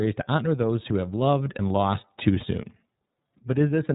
to honor those who have loved and lost too soon. But is this